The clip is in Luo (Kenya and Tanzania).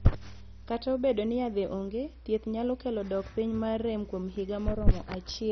Kata obedo ni yadhe ong'e, thieth nyalo kelo dok piny mar rem kuon higa maromo achiel.